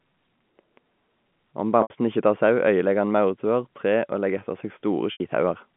Om bamsen ikkje tar sau, øydelegg han maurtuer, tre og legg etter seg store skithaugar.